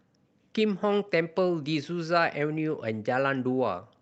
Kim Hong Temple De Souza Avenue and Jalan Dua